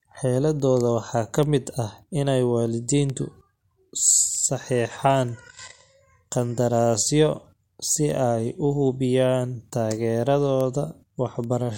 Xeeladooda waxaa ka mid ah inay waalidiintu saxeexaan qandaraasyo si ay u hubiyaan taageeradooda waxbarashada